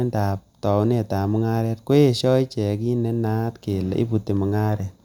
kororonindab ab taunetab mungaret, koyesho ichek kit nenaat kele ibuti mungaret.